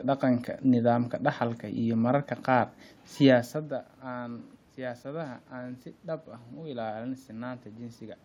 dhaqanka, nidaamka dhaxalka, iyo mararka qaar siyaasadaha aan si dhab ah u ilaalin sinnaanta jinsiga.